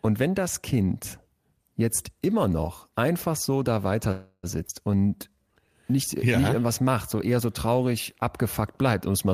Und wenn das Kind jetzt immer noch einfach so da weiter sitzt und nicht, ja. nicht irgendwas macht, so eher so traurig abgefuckt bleibt, um es mal